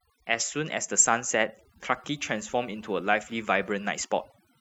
as soon as the sun set Clarke Quay transform into a lively vibrant night spot